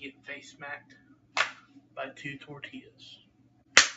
get face smacked by two tortillas.